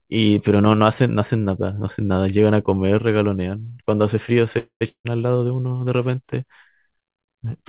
Y, pero no, no hacen, no hacen nada, no hacen nada, llegan a comer, regalonean. Cuando hace frío se echan al lado de uno de repente,